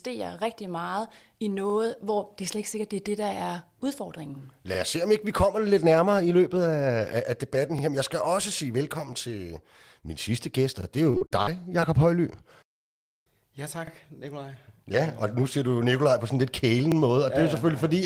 investere rigtig meget i noget, hvor det er slet ikke sikkert, det er det, der er udfordringen. Lad os se, om ikke vi kommer lidt nærmere i løbet af, af, af debatten her. Men jeg skal også sige velkommen til min sidste gæst, og det er jo dig, Jakob Højly. Ja tak, Nikolaj. Ja, og nu ser du Nikolaj på sådan lidt kælen måde, og ja, det er selvfølgelig fordi,